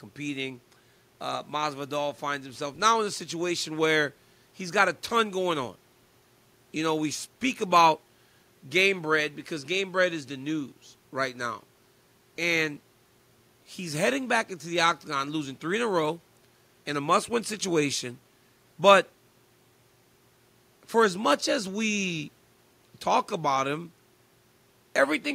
competing uh, Masvidal finds himself now in a situation where he's got a ton going on. You know, we speak about Gamebred because Gamebred is the news right now. And he's heading back into the octagon, losing three in a row in a must win situation. But for as much as we talk about him, everything